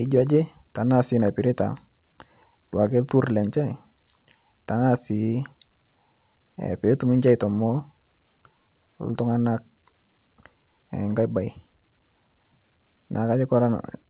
naijio naipirta duake oltur lenye taasi petum aitamoo iltung'ana enkae mbae